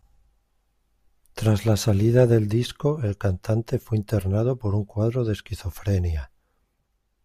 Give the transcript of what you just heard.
Tras la salida del disco, el cantante fue internado por un cuadro de esquizofrenia.